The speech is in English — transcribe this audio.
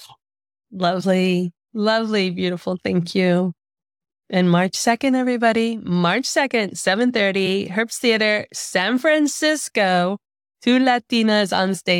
Lovely, lovely, beautiful. Thank you. And March 2nd, everybody, March 2nd, 7.30, Herbst Theater, San Francisco. Two Latinas on